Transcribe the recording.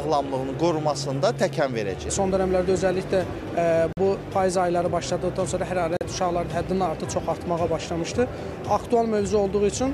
sağlamlığını qorumasında təkən verəcək. Son dönəmlərdə özəlliklə bu payız ayları başladıqdan sonra hərarət uşaqlarda həddindən artıq çox artmağa başlamışdı. Aktual mövzu olduğu üçün